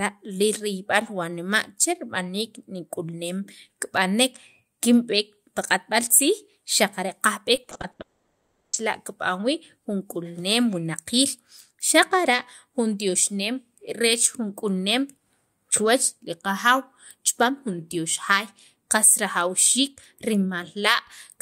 ririyb'al li wanma' che rib'aniik nik'ulneem kib'anek kinb'eek pi q'atb'al tziij xaqara' kajb'eek pi q'atb'al chila' kib'an wii' jun k'ulneem wunaqiil xaqara' jun tyoxneem reech jun k'ulneem chuwach li qajaaw chipam jun tyox jaay chel